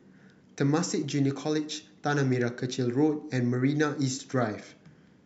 Temasek Junior College Tanah Merah Kechil Road and Marina East Drive